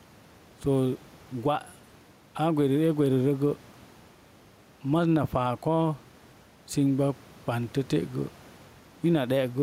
to gwa’ e gwerirəgə maz na faa kou singba bantə te’ gə ina ɗe'gə